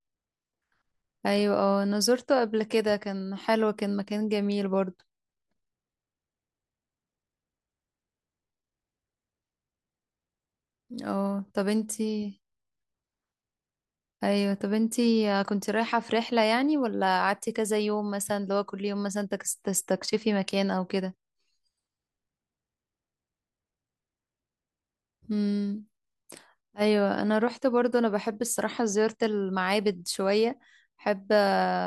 ايوه اه انا زرته قبل كده كان حلو كان مكان جميل برضو اه طب انتي ايوه طب انتي كنت رايحة في رحلة يعني ولا قعدتي كذا يوم مثلا اللي هو كل يوم مثلا تكس- تستكشفي مكان او كده امم ايوه انا روحت برضو انا بحب الصراحة زيارة المعابد شوية بحب آه،